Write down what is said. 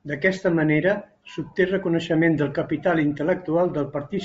D'aquesta manera s'obté reconeixement del capital intel·lectual del